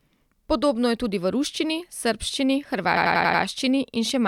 Podobno je tudi v ruščini, srbščini, hrvaščini in še